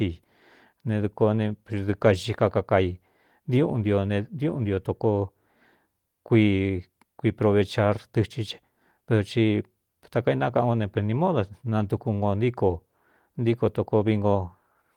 i ne duko nedɨɨ kaxi ka kakai diuꞌun ntio ne diuꞌun ntio tokoo kuikuiprovechar tɨchɨ ce per ti takainákaꞌan ko ne prnī módo nantuku nko ntíko ntíko tokoo vingo